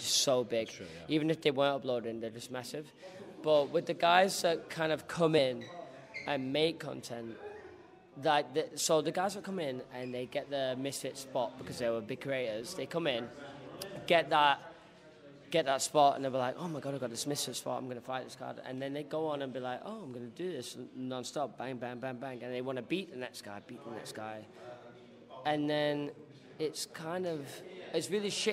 just so big. True, yeah. Even if they weren't uploading, they're just massive. But with the guys that kind of come in and make content, that, that so the guys that come in and they get the misfit spot because they were big creators, they come in, get that get that spot and they'll be like, oh my God, I've got this spot. I'm going to fight this card. And then they go on and be like, oh, I'm going to do this nonstop, bang, bang, bang, bang. And they want to beat the next guy, beat the next guy. And then it's kind of, it's really shitty